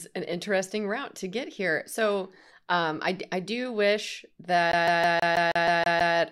an interesting route to get here. So um, I I do wish that